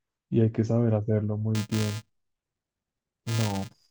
y hay que saber hacerlo muy bien. No,